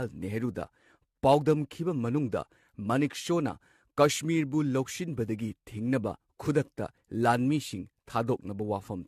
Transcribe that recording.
ꯅꯦꯍꯔꯨꯗ ꯄꯥꯎꯗꯝꯈꯤꯕ ꯃꯅꯨꯡꯗ ꯃꯅꯦꯛꯁꯣꯅ ꯀꯁꯃꯤꯔꯕꯨ ꯂꯧꯁꯤꯟꯕꯗꯒꯤ ꯊꯤꯡꯅꯕ ꯈꯨꯗꯛꯇ ꯂꯥꯟꯃꯤꯁꯤꯡ ꯊꯥꯗꯣꯛꯅꯕ ꯋꯥꯐꯝ